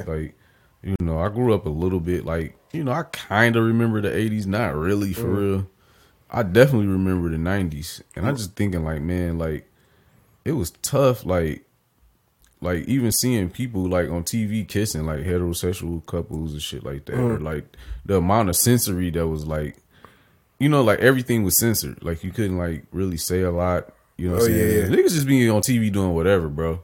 Like, you know, I grew up a little bit. Like, you know, I kind of remember the 80s, not really for mm. real. I definitely remember the 90s. And mm. I'm just thinking, like, man, like, it was tough. Like, like even seeing people like on TV kissing like heterosexual couples and shit like that, mm. or like the amount of sensory that was like you know, like everything was censored. Like you couldn't like really say a lot. You know, what oh, I'm saying? Yeah, yeah. niggas just being on TV doing whatever, bro.